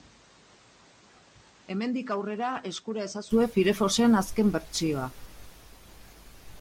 Hemendik aurrera eskura ezazue Firefoxen azken bertsioa.